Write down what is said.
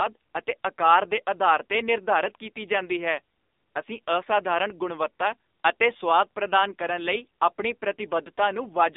ਅਤੇ ਅਕਾਰ ਦੇ ਅਧਾਰ ਤੇ ਨਿਰਧਾਰਤ ਕੀਤੀ ਜਾਂਦੀ ਹੈ। ਅਸੀਂ ਅਸਾਧਾਰਣ ਗੁਣਵੱਤਾ ਅਤੇ ਸੁਆਦ ਪ੍ਰਦਾਨ ਕਰਨ ਲਈ ਆਪਣੀ ਪ੍ਰਤੀਬੱਧਤਾ ਨੂੰ ਵਾਜਬ